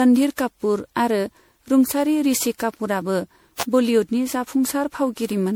रणधीर कापुर आरो रुंसारि ऋषि कापुरआबो बलीवुडनि जाफुंसार फावगिरिमोन।